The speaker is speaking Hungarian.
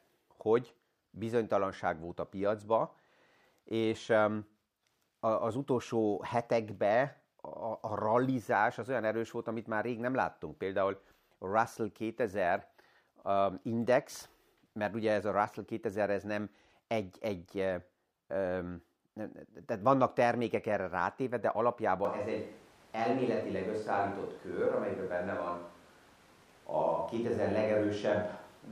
hogy bizonytalanság volt a piacba, és az utolsó hetekbe a, a rallizás az olyan erős volt, amit már rég nem láttunk. Például a Russell 2000 index, mert ugye ez a Russell 2000, ez nem egy, egy eh, tehát vannak termékek erre rátéve, de alapjában ez egy elméletileg összeállított kör, amelyikben benne van a 2000 legerősebb